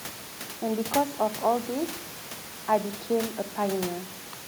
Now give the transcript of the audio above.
and because of all this I became a pioneer